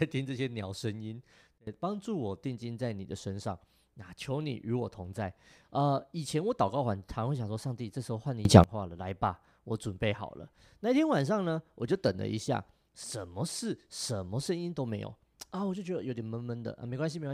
听这些鸟声音，对，帮助我定睛在你的身上。那求你与我同在。呃，以前我祷告完，常会想说，上帝，这时候换你讲话了，来吧，我准备好了。那天晚上呢，我就等了一下，什么事、什么声音都没有。啊，我就觉得有点闷闷的啊，没关系，没关